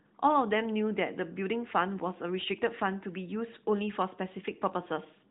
all of them knew that the Building Fund was a restricted fund to be used only for specific purposes